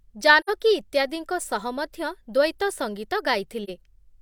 ଜାନକୀ ଇତ୍ୟାଦିଙ୍କ ସହ ମଧ୍ୟ ଦ୍ଵୈତ ସଙ୍ଗୀତ ଗାଇଥିଲେ ।